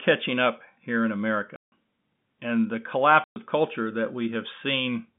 catching up here in America. And the collapse of culture that we have seen